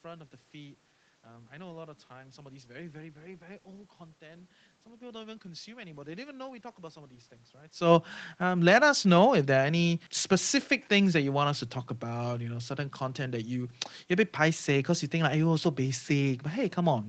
front of the feed. Um, I know a lot of times some of these very, very, very, very old content, some people don't even consume anymore. They don't even know we talk about some of these things, right? So um, let us know if there are any specific things that you want us to talk about, you know, certain content that you, you're a bit paisei because you think like, you're so basic. But hey, come on,